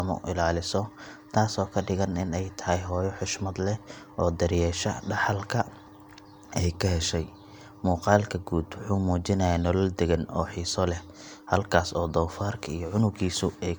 ama u ilaaliso, taasoo ka dhigan in ay tahay hooyo xushmad leh oo daryeesha dhaxalka ay ka heshay. Muuqaalka guud wuxuu muujinayaa nolol deggan oo xiiso leh, halkaas oo doofaarka iyo cunuggiisu ay